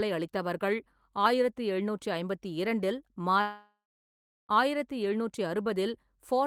அளித்தவர்கள், ஆயிரத்தி எழுநூற்றி ஐம்பத்தி இரண்டில் மாரெட் ஆயிரத்தி எழுநூற்றி அறுபதில்